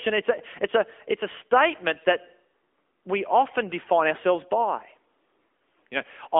it's a, it's, a, it's a statement that we often define ourselves by. You know,